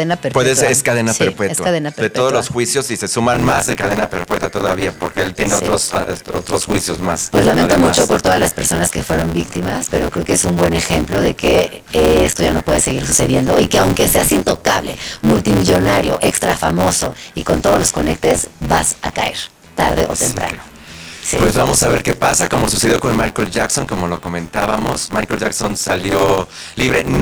cadena perpetua. Pues es cadena perpetua. De todos los juicios y se suman más de cadena perpetua todavía porque él tiene otros, ah, otros juicios más. Pues lamento mucho por todas las personas que fueron víctimas, pero creo que es un buen ejemplo de que eh, esto ya no puede seguir sucediendo y que aunque seas intocable, multimillonario, extra famoso y con todos los conectes, vas a caer tarde o temprano. Pues vamos a ver qué pasa, como sucedió con Michael Jackson, como lo comentábamos. Michael Jackson salió libre, no